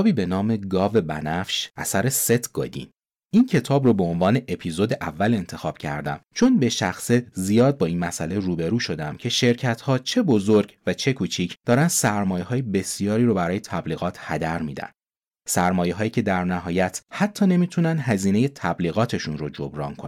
به نام گاو بنفش اثر ست گادین. این کتاب رو به عنوان اپیزود اول انتخاب کردم چون به شخصه زیاد با این مسئله روبرو شدم که شرکت ها چه بزرگ و چه کوچیک دارن سرمایه های بسیاری رو برای تبلیغات هدر میدن. سرمایه هایی که در نهایت حتی نمیتونن هزینه تبلیغاتشون رو جبران